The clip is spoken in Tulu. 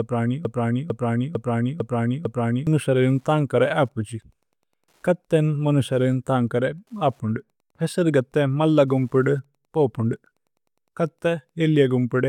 മനുസരേന് തന്കര അപുജി കഥേന്। മനുസരേന് തന്കര അപുന്ദു। ഹേസര്ഗഥേ മല്ലഗുമ്। പുദു പോപുന്ദു കഥേ ഏല്ലഗുമ് പുദു